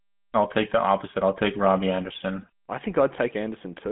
I'll take the opposite. I'll take Robbie Anderson. I think I'd take Anderson too.